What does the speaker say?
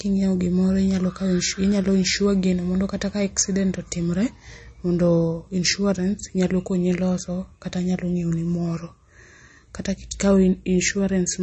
kingiew gimoro inyalo kao insua inyalo insure gino mondo kata ka accident otimore mondo insurance nyalo konyi loso kata nyalo nyiewni moro. kata ka ikaw insurance